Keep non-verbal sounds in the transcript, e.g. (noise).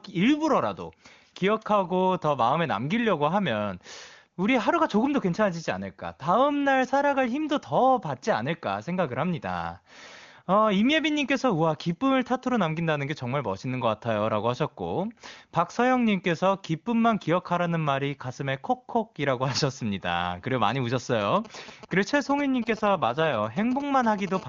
일부러라도 기억하고 더 마음에 남기려고 하면 우리 하루가 조금 더 괜찮아지지 않을까. 다음날 살아갈 힘도 더 받지 않을까 생각을 합니다. 어, 임예빈님께서 우와 기쁨을 타투로 남긴다는 게 정말 멋있는 것 같아요라고 하셨고 박서영님께서 기쁨만 기억하라는 말이 가슴에 콕콕이라고 (laughs) 하셨습니다. 그리고 많이 우셨어요. 그리고 최송희님께서 맞아요. 행복만 하기도